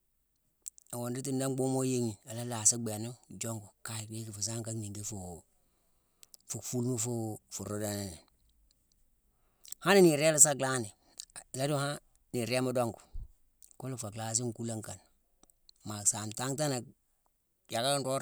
oo nditi ni mbhuughune mo mu yééghine, a la laasi bééna jongu, kaye dhiiki fuu saame a ka niingi fuu fulema fuu roda nini. Han niir déé la sa lhaan ni, i la doo han niir dééma dongu. Ghuna féé lhaasi nkulane kane. Maa saame ntanghtanack, yackack nroog